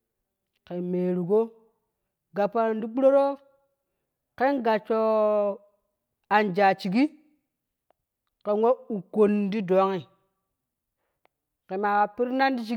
ken meerugo, gappan di kpiroro. ken gassho anjo shigi, ken wa ukkon ti dongi, kema pirinan ti